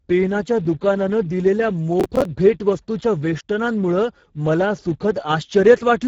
पेनाच्या दुकानानं दिलेल्या मोफत भेटवस्तूच्या वेष्टनांमुळं मला सुखद आश्चर्यच वाटलं.